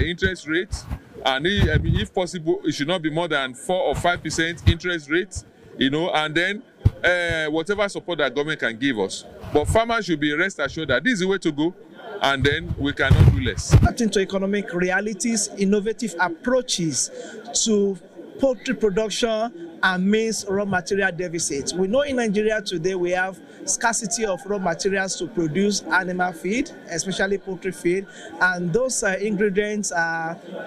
interest rates, and if, I mean, if possible, it should not be more than four or five percent interest rates, you know, and then uh, whatever support that government can give us. But farmers should be rest assured that this is the way to go. and then we cannot do less. Into economic realities, innovative approaches to poultry production and means raw material deficits. We know in Nigeria today we have scarcity of raw materials to produce animal feed, especially poultry feed, and those uh, ingredients are